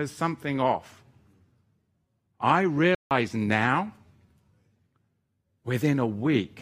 something off. I realize now, within a week,